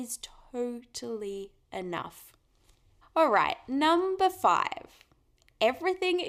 is totally enough. All right, number five everything